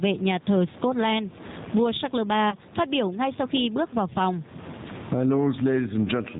vệ nhà thờ Scotland. Vua Charles III phát biểu ngay sau khi bước vào phòng. My lords, ladies and gentlemen,